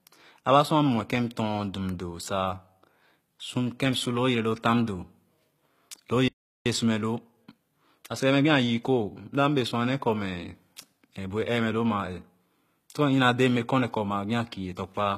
aba sor a mue ken torn dum sa kèn torn dum sa kèn su loo yere loo tam doo looye su me loo a sen-ghe me gbi a yiikooh m daa m bee sua nee korme me bui ẽẽ me loo maa eeh sor a ina dee yi korne maa gbi a kii tɔ̃kpa